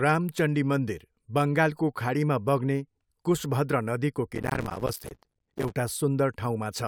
रामचण्डी मन्दिर बङ्गालको खाडीमा बग्ने कुसभद्र नदीको किनारमा अवस्थित एउटा सुन्दर ठाउँमा छ।